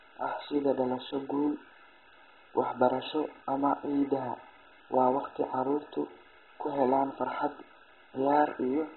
ah sida dhalasho, guul waxbarasho ama ciidaha. Waa waqti caruurtu ku helaan farxad, ciyaar iyo